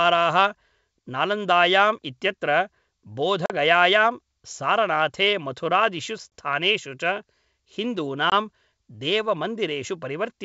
विहाराः, नालन्दायां इत्यत्र, बोधगयायां, सारनाथे मथुरादिषु स्थानेषु च हिन्दूनां देवमन्दिरेषु परिवर्तिताः